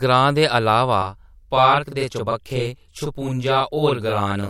ग्रांऽ दे अलावा, पार्क दे चबक्खै छपुंजा होर ग्रांऽ न।